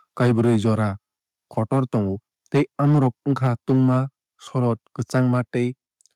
kaibrui jora kotor tongo tei amorok wngkha tungma shorod kwchangma tei